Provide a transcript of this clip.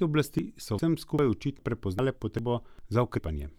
oblasti so vsem skupaj očitno prepoznale potrebo za ukrepanje.